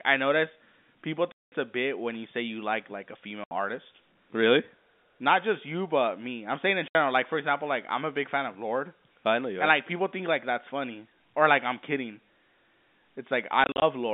I notice people think it's a bit when you say you like like a female artist. Really? Not just you, but me. I'm saying in general. Like for example, like I'm a big fan of Lorde. I know you. Are. And like people think like that's funny or like I'm kidding. It's like I love Lorde.